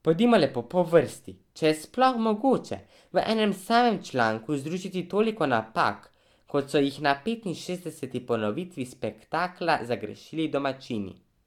Pojdimo lepo po vrsti, če je sploh mogoče v enem samem članku združiti toliko napak, kot so jih na petinšestdeseti ponovitvi spektakla zagrešili domačini.